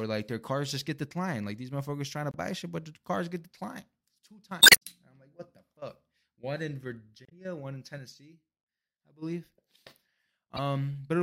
like their cars just get declined. Like these motherfuckers trying to buy shit, but the cars get declined two times. And I'm like, what the fuck? One in Virginia, one in Tennessee, I believe. Um, but it'll